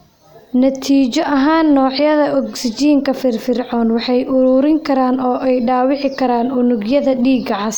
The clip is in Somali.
Natiijo ahaan, noocyada ogsijiinta firfircooni waxay ururin karaan oo ay dhaawaci karaan unugyada dhiigga cas.